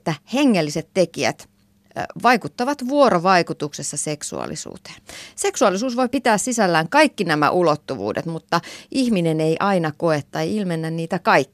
että hengelliset tekijät vaikuttavat vuorovaikutuksessa seksuaalisuuteen. Seksuaalisuus voi pitää sisällään kaikki nämä ulottuvuudet, mutta ihminen ei aina koe tai ilmennä niitä kaikkia.